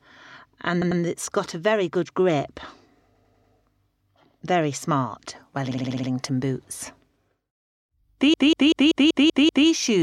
and it's got a very good grip. Very smart Wellington boots. These shoes